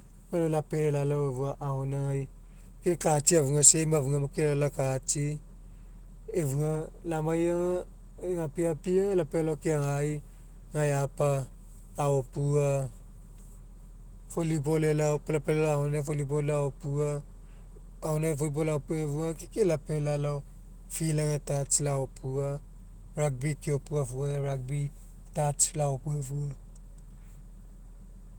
lau lapealai lalao efua agoainagai ke katsi afuga same afugamo ke lalao la katsai efua lamai aga egapigapi aga lapealai lalao keagai gae apa aopua volleyball wlao puo lapealai lalao agoainagai volleyball aopua agoainagai volleyball aopua efua aga ke lapealai lalao field ai gae touch laopua rugby keopua afuga gae rugby touch laopua efua